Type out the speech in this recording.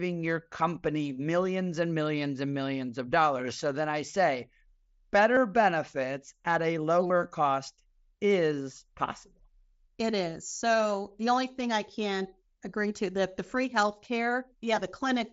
your company millions and millions and millions of dollars. So then I say, better benefits at a lower cost is possible. It is. So the only thing I can agree to that the free healthcare, yeah, the clinic